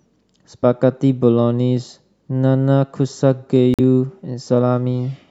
Spaghetti Bolognese Nanakusa Gayu and Salami